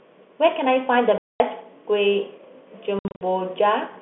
where can I find the best kueh Gemboja